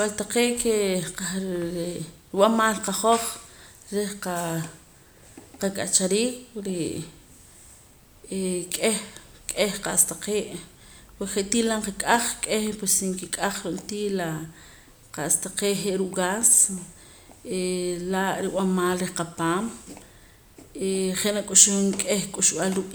taqee' kee qahre' nrib'an maal qahoj reh qaa qak'achariik re' eh k'eh k'eh qa'sa taqee' we' je'tii la nqak'aj k'eh pues nkik'aj ro'ntii laa qa'sa taqee' je' ruu' gas he laa' nrib'an maal reh qapaam he je' nak'uxum k'eh k'uxb'al ruu'